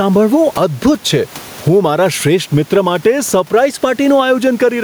સાંભળવું અદ્ભુત છે! હું મારા શ્રેષ્ઠ મિત્ર માટે સરપ્રાઈઝ પાર્ટીનું આયોજન કરી